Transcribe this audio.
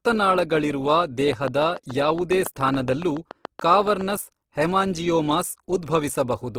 ರಕ್ತನಾಳಗಳಿರುವ ದೇಹದ ಯಾವುದೇ ಸ್ಥಾನದಲ್ಲೂ ಕಾವರ್ನಸ್ ಹೆಮಾಂಜಿಯೋಮಾಸ್ ಉದ್ಭವಿಸಬಹುದು.